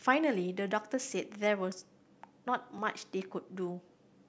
finally the doctors said there was not much they could do